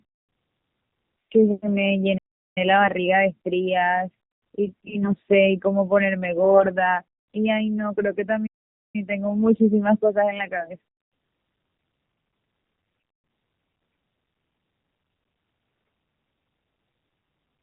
que se me llené la barriga de estrías y, y no sé, y cómo ponerme gorda. Y ay, no, creo que también tengo muchísimas cosas en la cabeza.